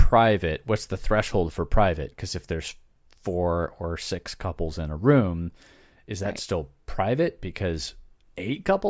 private? What's the threshold for private? Because if there's four or six couples in a room, is that right. still private because eight couples